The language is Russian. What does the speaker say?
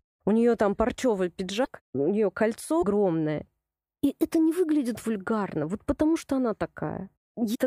У нее там парчевый пиджак, у нее кольцо огромное. И это не выглядит вульгарно, вот потому что она такая. Ей это